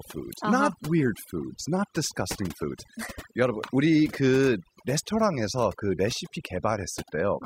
foods, uh-huh. not weird foods, not disgusting foods. 여러분, 우리 그 레스토랑에서 그 레시피 개발했을 때요.